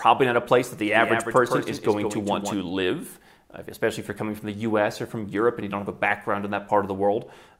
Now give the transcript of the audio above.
probably not a place that the average person is going to want to live especially if you're coming from the US or from Europe and you don't have a background in that part of the world.